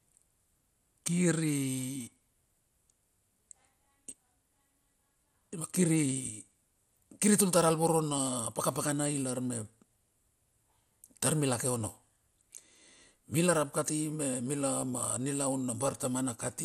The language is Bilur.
kiri, ma kiri kiri tultar alvoro pakapaka na ilar meptar mila ke ono. Mila rap kati me mila ma nilaun na bartamana kati